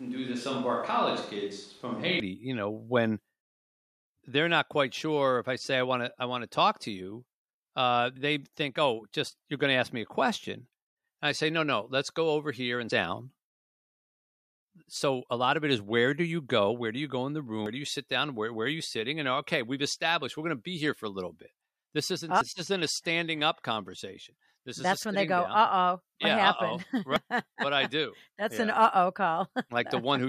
do to some of our college kids from Haiti, you know, when they're not quite sure if I say I want to I want to talk to you, uh, they think, oh, just you're going to ask me a question. I say, no, no, let's go over here and down. So a lot of it is where do you go? Where do you go in the room? Where do you sit down? Where, where are you sitting? And okay, we've established we're going to be here for a little bit. This isn't uh-oh. This isn't a standing up conversation. This is that's when they go, uh oh, what yeah, happened? Uh-oh. right, But I do. That's yeah. an uh oh call. like the one who